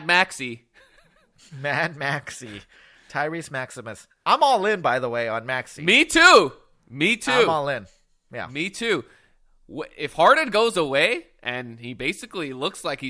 Maxi. Mad Maxi. Tyrese Maximus. I'm all in, by the way, on Maxey. Me too. Me too. I'm all in. Yeah. Me too. If Harden goes away, and he basically looks like